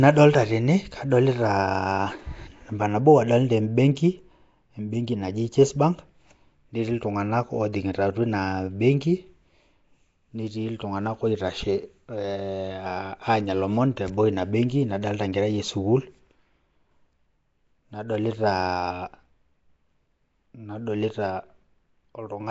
nadolita tene, kadolitaa namba nabo adolita embenki, embenki naji Chase bank, netii iltung'anak ojing'ita atua ina benki, netii iltung'anak oitashe ee anya ilomon teboo ina benki, nadolita enkerai e sukuul, nadolitaa nadolitaa oltung'ani